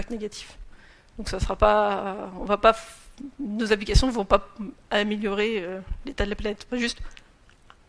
négatif. Donc ça sera pas, on va pas, nos applications ne vont pas améliorer euh, l'état de la planète, pas juste